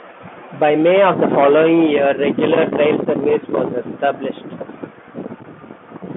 By May of the following year regular rail service was established.